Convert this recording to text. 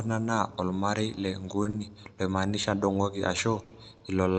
naa olomarei le Nguni loimanisha''ndongoki''ashu ilo